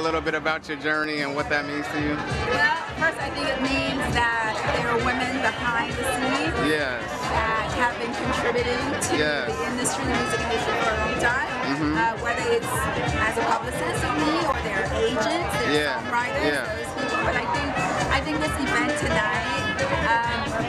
little bit about your journey and what that means to you? Well, first I think it means that there are women behind the scenes. Yes have been contributing to the industry, the music industry for a long time. Mm -hmm. uh, whether it's as a publicist or me, or their agents, their yeah. songwriters, yeah. those people. But I think I think this event tonight um,